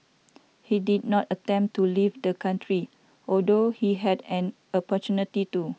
he did not attempt to leave the country although he had an opportunity to